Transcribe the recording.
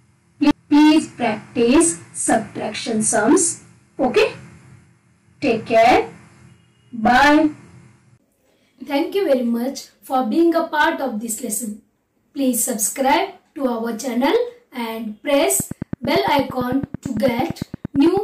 please practice subtraction sums okay take care bye thank you very much for being a part of this lesson please subscribe to our channel and press bell icon to get new